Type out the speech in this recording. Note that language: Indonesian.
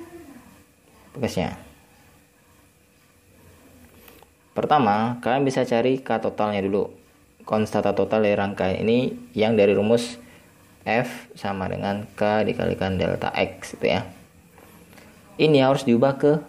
bekasnya. Pertama, kalian bisa cari K totalnya dulu. Konstata total dari rangkaian ini yang dari rumus F sama dengan K dikalikan delta X itu ya. Ini harus diubah ke